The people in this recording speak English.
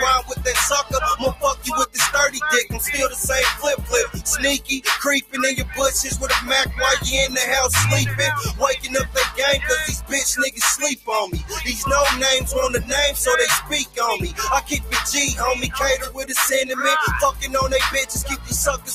riding with that sucker. creeping in your bushes with a Mac while you in the house sleeping. Waking up the gang cause these bitch niggas sleep on me. These no names want a name so they speak on me. I keep it G, homie, cater with a sentiment. Fucking on they bitches, keep these suckers